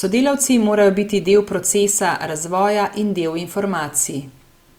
Sodelavci morajo biti del procesa, razvoja in del informacij.